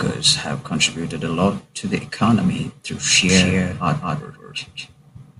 have contributed a lot to the economy through sheer hard work.